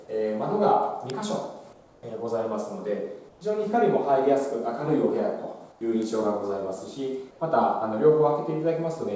え窓が2箇所えございますので非常に光も入りやすく明るいお部屋という印象がございますしまたあの両方開けていただきますとね